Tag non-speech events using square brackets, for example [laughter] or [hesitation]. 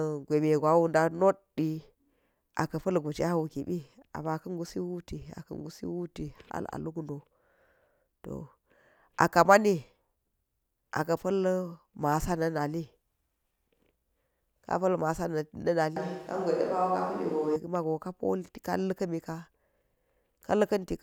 [hesitation] gweme gwawo ɗa not ie a ka̱ pị gujawu gi bi a pa ka̱ gusi wuti hal a luk no toh a kamani a ka̱ pa̱l masa na̱ nali ka pa̱l masa na̱ nali kang we de pawo ka la̱ kmika, ka̱ la̱ ka̱ ti